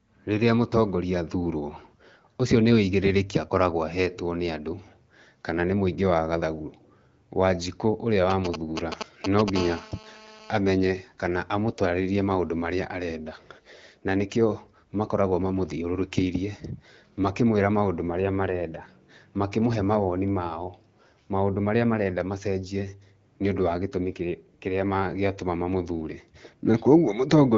Rĩrĩa mũtongoria athurwo, ũcio nĩ ũigĩrĩrĩki akoragwo ahetwo nĩ andũ kana nĩ muingĩ wa gathagu, wanjikũ ũrĩa wamũthuura no nginya amenye kana amũtarĩrie maũndũ marĩa arenda, na nĩkĩo makoragwo mamũthiũrũrũkĩirie, makĩmwĩra maũndũ marĩa marenda, makĩmũhe mawoni mao, maũndũ marĩa marenda macenjie nĩũndũ wa gĩtũmi kĩrĩa gĩatũma mamũthure, na koguo mũtongoria